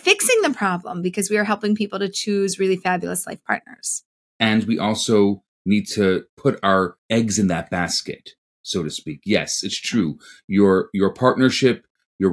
fixing the problem because we are helping people to choose really fabulous life partners. And we also need to put our eggs in that basket, so to speak. Yes, it's true. Your your partnership, your